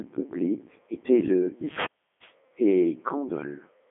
peuplés étaient Le et Candol.